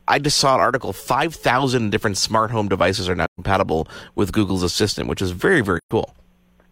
I just saw an article 5,000 different smart home devices are now compatible with Google's Assistant, which is very, very cool.